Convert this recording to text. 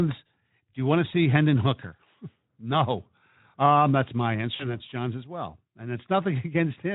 Do you want to see Hendon Hooker? no. Um, that's my answer, that's John's as well. And it's nothing against him